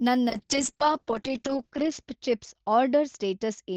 ನನ್ನ ಚಿಜ಼್ಪಾ potato crisp chips order status